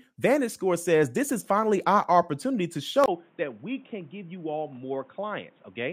Vantage Score says this is finally our opportunity to show that we can give you all more clients. Okay.